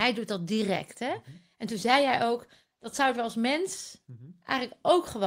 hij doet dat direct. Hè? En toen zei hij ook, dat zouden we als mens eigenlijk ook gewoon